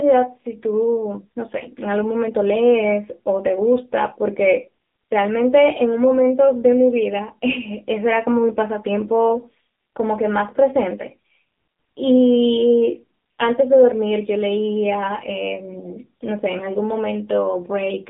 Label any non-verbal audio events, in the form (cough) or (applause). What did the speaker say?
curiosidad si tú, no sé, en algún momento lees o te gusta, porque realmente en un momento de mi vida (laughs) ese era como mi pasatiempo como que más presente. Y antes de dormir yo leía, em, no sé, en algún momento break